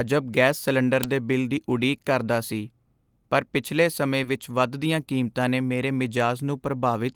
ਵਾਜਬ gas cylinder ਦੇ bill ਦੀ ਉਡੀਕ ਕਰਦਾ ਸੀ, ਪਰ ਪਿਛਲੇ ਸਮੇਂ ਵਿੱਚ ਵਧਦੀਆਂ ਕੀਮਤਾਂ ਨੇ ਮੇਰੇ ਮਿਜ਼ਾਜ ਨੂੰ ਪ੍ਰਭਾਵਿਤ